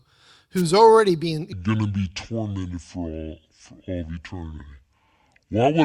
who's already being, going to be tormented for all, for all of eternity? Why would